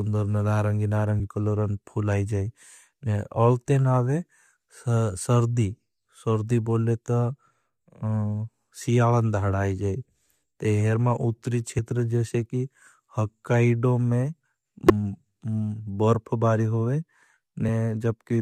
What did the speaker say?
सुन्दर, नारंगी नारंगी कलोरन फूल आई जाए। अलतेन आवे सरदी, सरदी बोलेत सियालन दाहडा आई जाए। एरमा उतरी छेतर जैसे की हकाईडो में बर्फ बारी होगे, जबकि